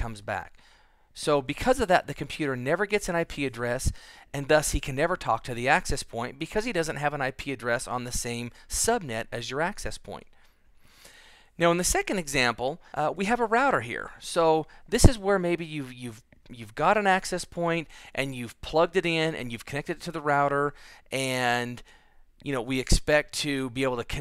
comes back. So, because of that, the computer never gets an IP address, and thus he can never talk to the access point because he doesn't have an IP address on the same subnet as your access point. Now in the second example, uh, we have a router here. So this is where maybe you've, you've you've got an access point and you've plugged it in and you've connected it to the router and you know we expect to be able to connect